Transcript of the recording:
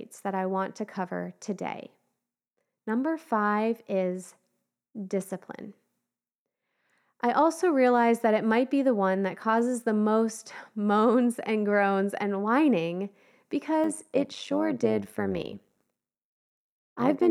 that I want to cover today. Number five is discipline. I also realize that it might be the one that causes the most moans and groans and whining because it sure did for me. I've been